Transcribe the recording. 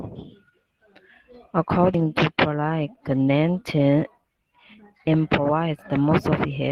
According to Pollack, Nelson improvised most of